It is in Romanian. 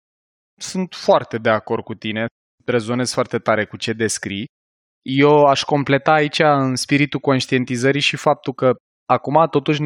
Sunt foarte de acord cu tine, rezonez foarte tare cu ce descrii. Eu aș completa aici în spiritul conștientizării și faptul că acum totuși